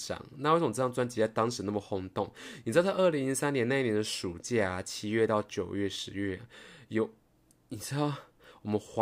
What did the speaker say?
张，那为什么这张专辑在当时那么轰动？你知道在二零零三年那一年的暑假啊，七月到九月、十月，有你知道我们华